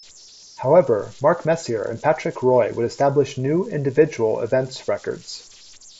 However, Mark Messier and Patrick Roy would establish new individual events records.